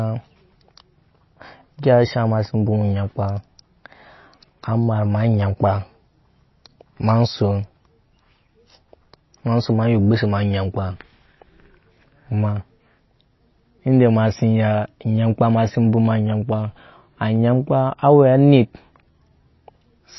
egya si shaŋ ma si embwama enyankpa a mat ma enyanka ma son ma ya ogbose ma onyamka kuma ende ma sin kuma ma bwoma anyankpa anyankpa awe anet